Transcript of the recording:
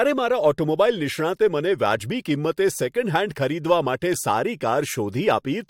જ્યારે મારા ઓટોમોબાઇલ નિષ્ણાતે મને વાજબી કિંમતે સેકન્ડ હેન્ડ ખરીદવા માટે સારી કાર શોધી આપી